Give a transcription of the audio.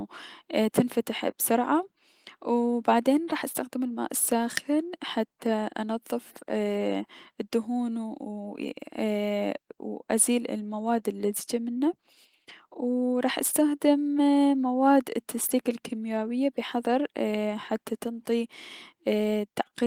ايضا تكون